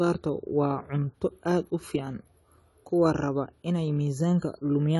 khudaartu waa cunto aad u fiican kuwa raba inay miisaanka lumiyaan.